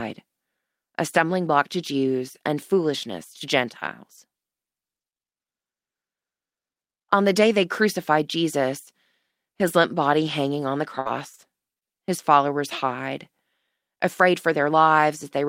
a stumbling block to Jews and foolishness to Gentiles. On the day they crucified Jesus, his limp body hanging on the cross, his followers hide, afraid for their lives as they